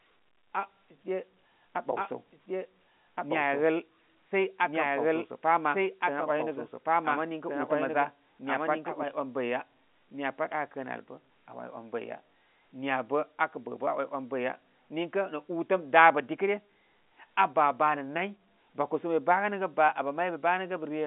ā, e', a' ɓaw səw. Niya ghal sei akən ɓaw səw sə pa ma sə ən aa 'waynəgə. Ama niŋkə utəm aa za niya pat aa 'waywan bəya. Niya pat akə kə nə al bə aa 'waywan bəya. Niyabə' aa kə bə' bə' aa 'way 'wan bəya. Niŋkə nə' ūtəm dabə' dikə ryə a' babaa nə nay. Bako sə mo ba nəgə baa abə may be banəgə rye